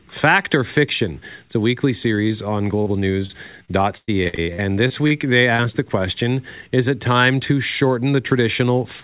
Fact or Fiction. It's a weekly series on globalnews.ca. And this week they asked the question Is it time to shorten the traditional